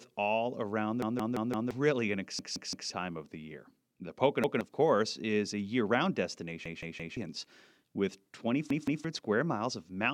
all around the region. It's really an exciting time of the year. The Poconos, of course, is a year round destination for millions. With 2,400 square miles of